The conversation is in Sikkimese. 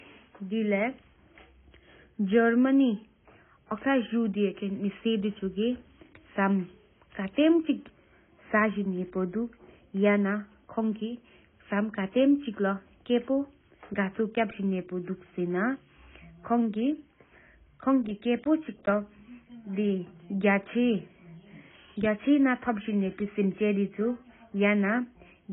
དེ་ལེ་ཡོ་དི་ཅི་ཀོ་མེན་བ་ཤྱ་ཅིམ་ཨོདེམ་སུ་ཧེསོ་ངག་གི་ཧེསོ་ཆུ་ཆེ།